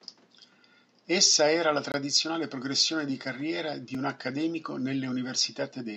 Essa era la tradizionale progressione di carriera di un accademico nelle università